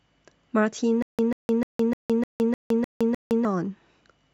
Martina Afton